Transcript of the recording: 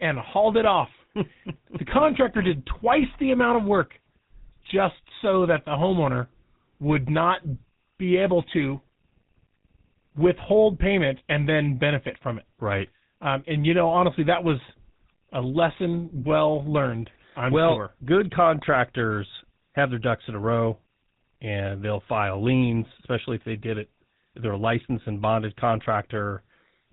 and hauled it off. the contractor did twice the amount of work just so that the homeowner would not be able to withhold payment and then benefit from it. Right. Um, and you know, honestly, that was a lesson well learned. I'm well, sure. Good contractors have their ducks in a row, and they'll file liens, especially if they did it. They're a licensed and bonded contractor,